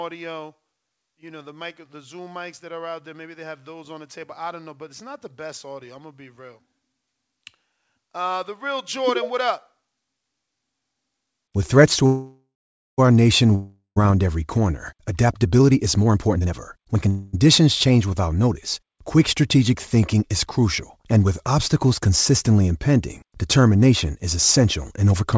audio you know the mic, the Zoom mics that are out there. Maybe they have those on the table. I don't know, but it's not the best audio. I'm gonna be real. Uh, the real Jordan, what up? With threats to our nation around every corner, adaptability is more important than ever. When conditions change without notice, quick strategic thinking is crucial, and with obstacles consistently impending, determination is essential in overcoming